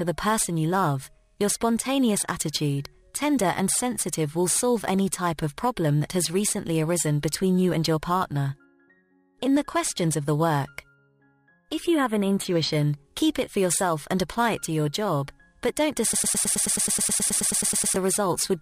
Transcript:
the person you love, your spontaneous attitude, tender and sensitive will solve any type of problem that has recently arisen between you and your partner. In the questions of the work, if you have an intuition, keep it for yourself and apply it to your job, but don't discuss the results would